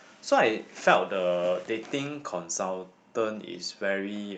so I felt the dating consultant is very